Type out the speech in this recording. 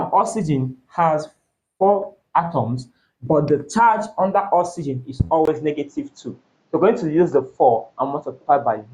oxygen has 4 atoms, but the charge under oxygen is always negative 2. So we're going to use the 4 and multiply by